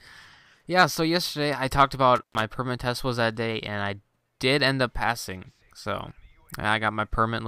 yeah, so yesterday I talked about permanent test was that day, and I did end up passing. So I got my permit,